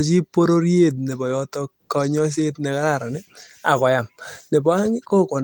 neboo aeng kokonai